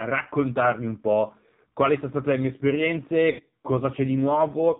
raccontarvi un po' quali sono state le mie esperienze, cosa c'è di nuovo,